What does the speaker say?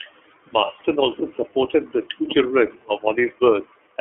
Marston also supported the two children of Olive Byrne